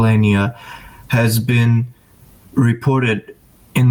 has been reported in